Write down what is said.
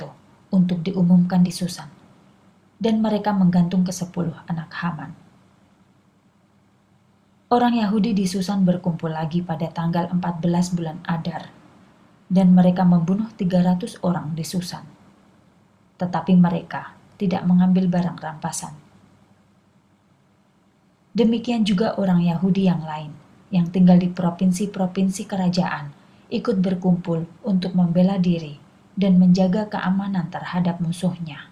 untuk diumumkan di Susan, dan mereka menggantung ke sepuluh anak Haman. Orang Yahudi di Susan berkumpul lagi pada tanggal 14 bulan Adar, dan mereka membunuh 300 orang di Susan. Tetapi mereka tidak mengambil barang rampasan Demikian juga orang Yahudi yang lain yang tinggal di provinsi-provinsi kerajaan ikut berkumpul untuk membela diri dan menjaga keamanan terhadap musuhnya.